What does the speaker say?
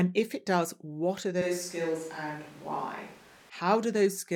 And if it does, what are those skills and why? How do those